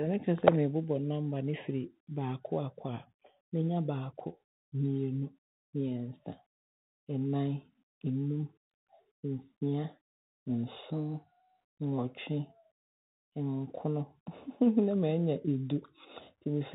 Mekasɛ meebobɔ nɔma no firi baakɔ aakɔ a, mɛnya baako, mmienu, mmiɛnsa, nnan, nnum ,nsia, nson, nnwɔtwe, nkron, na maanya ɛdu. Sɛ me